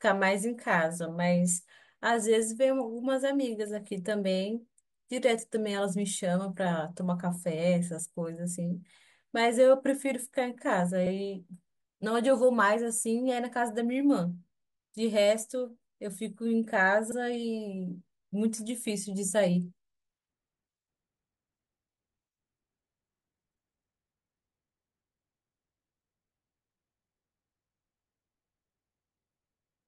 mais em casa. Mas às vezes vem algumas amigas aqui também, direto também elas me chamam para tomar café, essas coisas assim. Mas eu prefiro ficar em casa. E onde eu vou mais assim é na casa da minha irmã. De resto, eu fico em casa e muito difícil de sair.